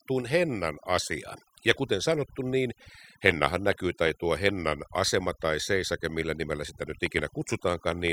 hennan asiaan. Ja kuten sanottu, niin hennahan näkyy tai tuo hennan asema tai seisake, millä nimellä sitä nyt ikinä kutsutaankaan, niin